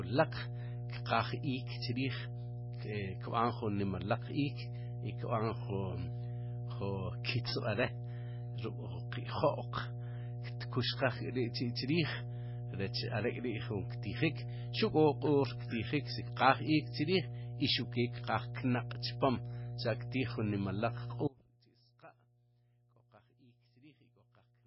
laq kqaaj iik chriij kb'aan ju nima laq iik i kb'aan ju ju kitzb'al re ruk'ju qe jo'q ktuxqaj k'rere chriij rech are k'ri'jun ktijik xuq k'o qoor ktijik si qaaj iik chriij i xuq kee kqaaj knaq'chpom sicha'ktiij ju nima laq q'oor